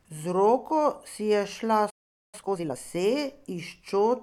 Z roko si je šla skozi lase, iščoč